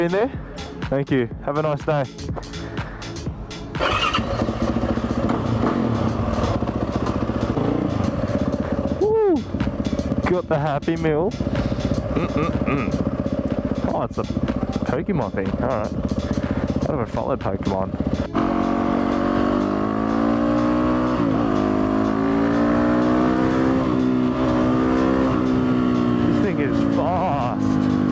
in there? Thank you. Have a nice day. Woo! Got the Happy Meal. Mm -mm -mm. Oh, it's a Pokemon thing. Alright. I haven't followed Pokemon. thing is fast.